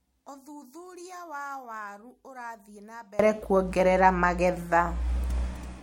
ũthuthuria wa waru ũrathi nambere kuongerera magetha.